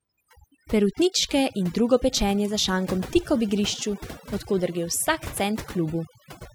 Perutničke in drugo pečenje za šankom tik ob igrišču, od koder gre vsak cent klubu.